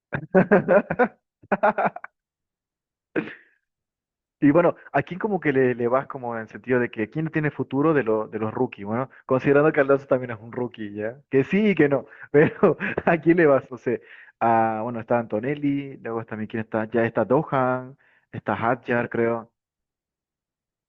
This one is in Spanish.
Y bueno, ¿a quién como que le, le vas como en el sentido de que quién no tiene futuro de, lo- de los rookies? Bueno, considerando que Alonso también es un rookie, ¿ya? Que sí y que no, pero ¿a quién le vas? No sé, a, bueno, está Antonelli, luego también quién está, ya está Dohan, está Hadjar, creo.